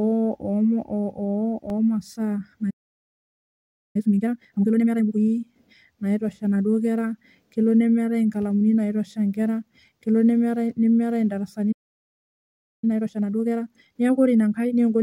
omasaa naisumie inkera amu kelo nemeetai imbukui, naitosha inaduo kera, kelo nemeetai inkalamu naitusha inkera, kelo nemeetai indarasani naitusha inaduo kera, neeku ore inankae naa